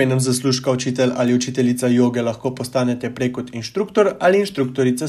namenom zaslužka učitelj ali učiteljica joge lahko postanete prej kot inštruktor ali inštruktorica